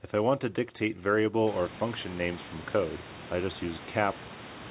If I want to dictate variable or function names from code, I just use "cap",